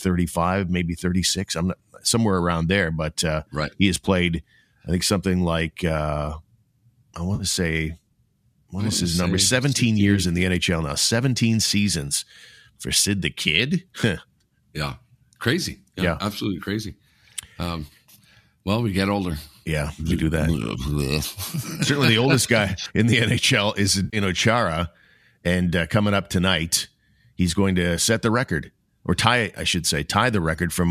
35, maybe 36. I'm not, somewhere around there, but uh, right. he has played. I think something like uh, I want say what is his number? 17 years in the NHL now. 17 seasons for Sid the Kid. yeah. Crazy. Yeah, yeah, Absolutely crazy. Um, well, we get older. Yeah, we do that. Certainly, the oldest guy in the NHL is Zdeno Chara, and uh, coming up tonight, he's going to set the record or tie, I should say, tie the record for